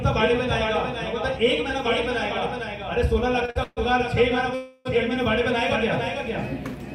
एक हफ्ता भाड़े पे लाएगा मैं बोलता एक महीना भाड़े पे लाएगा अरे सोलह लाख का कार छह महीना कोई कंटिन्यू भाड़े पे लाएगा क्या